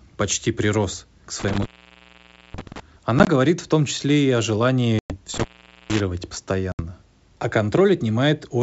почти прирос к своему она говорит в том числе и о желании все контролировать постоянно. А контроль отнимает